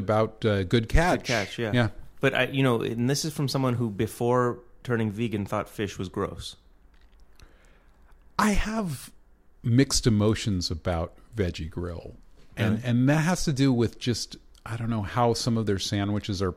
about uh, good catch. Good catch, yeah. Yeah. But I, you know, and this is from someone who before turning vegan thought fish was gross. I have mixed emotions about veggie grill. And, and that has to do with just I don't know how some of their sandwiches are